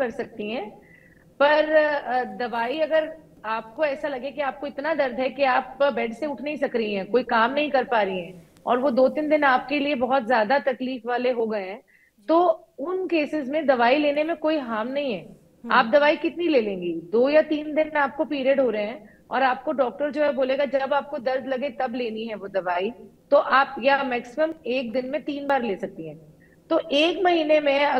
कर सकती हैं पर दवाई अगर आपको ऐसा लगे कि आपको इतना दर्द है कि आप बेड से उठ नहीं सक रही हैं कोई काम नहीं कर पा रही हैं और वो दो तीन दिन आपके लिए बहुत ज्यादा तकलीफ वाले हो गए हैं तो उन केसेस में दवाई लेने में कोई हार्म नहीं है हम्म। आप दवाई कितनी ले लेंगी दो या तीन दिन आपको पीरियड हो रहे हैं और आपको डॉक्टर जो है बोलेगा जब आपको दर्द लगे तब लेनी है वो दवाई तो आप या मैक्सिमम एक दिन में तीन बार ले सकती हैं तो एक महीने में अगर